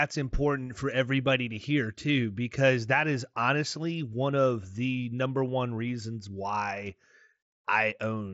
that's important for everybody to hear too, because that is honestly one of the number one reasons why I own